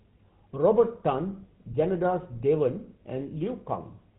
Robert Tan Janadas Devan and Liu Kang